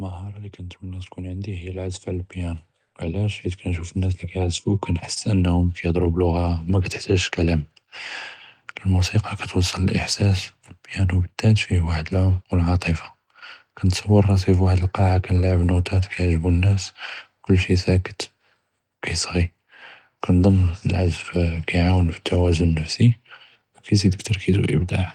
אלמְהַארָה אללי כִּנתמַנָא תִכּוּן עַנְדִי הִיא אלעַזְף על אלפִיָאנּו, עלאשו? חית כִּנשּׁוּף אלנּאס אללי כִּיעְזְפוּ יִהַדְרוּ בלּוּגה מַתְחָתוּגִ'ש כְּלָאם, אלמוסיקה כִּתְוָסַל וחד אחְסָאס פִי אלפִיָאנּו בְּזַאת פִיה עֻמק ו עַאטְפָה, כִּנְתַחַלֵם רַאסִי בּוְחַד אלקַעָה כִּנלְעַבּ נוּתָּאת יְעְגְבוּ נַאס, כִּלְשִּׁי סַאקֵּת ו כִּיִּצְגִי, כִּנחַס אלעַזְף כִּכְעַאוּן תִוָאזוּן פִי אלזַאת ו כִּיְזִיד פִי אלאִבְדָاع.